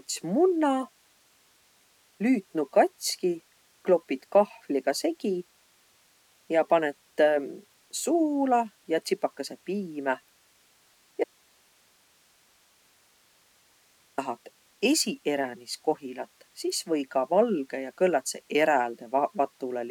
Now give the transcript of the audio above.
kats munna, lüüt nu katski, klopit kahvliga segi ja panõt suula ja tsipakõsõ piimä. Ja tahat esiqeränis kohilat, sis või ka valgõ ja kõlladsõq eräle va- vatulõ